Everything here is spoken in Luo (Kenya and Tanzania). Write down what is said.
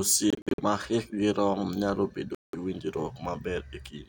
Osiepe ma hikgi rom nyalo bedo winjruok maber e kindgi.